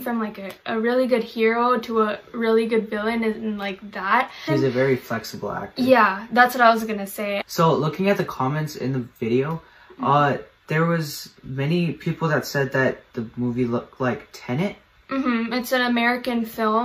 from like a, a really good hero to a really good villain and like that. He's a very flexible actor. Yeah, that's what I was gonna say. So looking at the comments in the video, mm-hmm. uh, there was many people that said that the movie looked like Tenet. Mm -hmm. It's an American film.